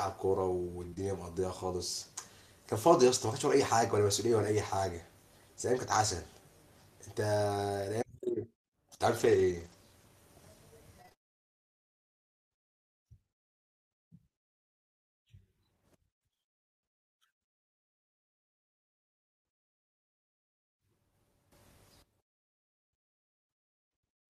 يلعب كورة والدنيا مقضية خالص كان فاضي يا اسطى ما كانش ورا أي حاجة ولا مسؤولية ولا أي حاجة بس الأيام كانت عسل أنت أنت عارف فيها إيه؟